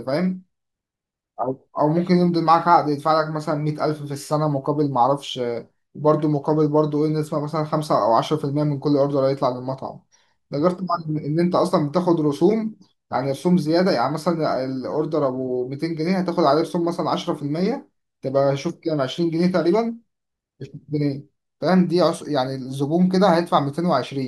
فاهم أو أو ممكن يمضي معاك عقد يدفع لك مثلا مية ألف في السنة مقابل معرفش برضه مقابل برضه إيه نسمة مثلا خمسة أو عشرة في المية من كل أوردر هيطلع للمطعم ده غير طبعا إن أنت أصلا بتاخد رسوم يعني رسوم زيادة يعني مثلا الأوردر أبو 200 جنيه هتاخد عليه رسوم مثلا عشرة في المية تبقى شوف كام عشرين جنيه تقريبا عشرين جنيه فاهم دي عص... يعني الزبون كده هيدفع ميتين وعشرين